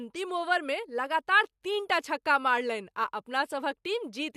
अन्तिम ओवरमे लगातार तीनटा छक्का मारलनि आ अपना सभक टीम जीति